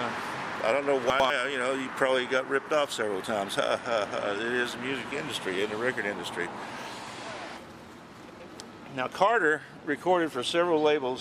I don't know why, uh, you know, he probably got ripped off several times. It is the music industry and the record industry. Now Carter recorded for several labels